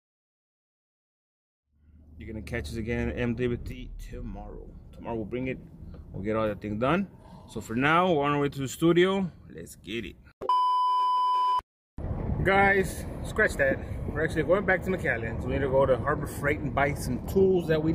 to continue. So you're gonna catch us again at tomorrow. Tomorrow we'll bring it we'll get all the thing done so for now we're on our way to the studio let's get it guys scratch that we're actually going back to McAllen so we need to go to Harbor Freight and buy some tools that we